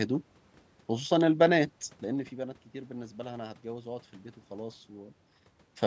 خصوصا البنات لان في بنات كتير بالنسبه لها انا هتجوز واقعد في البيت وخلاص